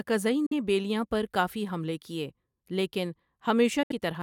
اکاذی نے یبیلیاں پر کافی حملے کۓلیکین ہمیشہ کی طرح